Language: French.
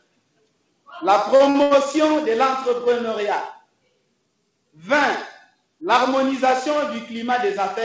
La promotion de l'entrepreneuriat. 20. L'harmonisation du climat des affaires